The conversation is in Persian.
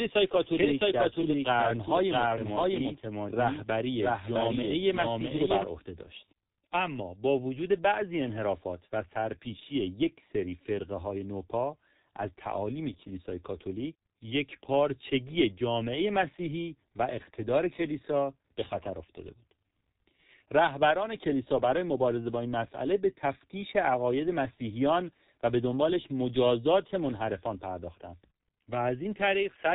کلیسای کاتولیک در طول قرنهای متمادی رهبری جامعه مسیحی رو بر عهده داشت اما با وجود بعضی انحرافات و سرپیچی یک سری فرقه های نوپا از تعالیم کلیسای کاتولیک یک پارچگی جامعه مسیحی و اقتدار کلیسا به خطر افتاده بود رهبران کلیسا برای مبارزه با این مسئله به تفتیش عقاید مسیحیان و به دنبالش مجازات منحرفان پرداختند و از این طریق سعی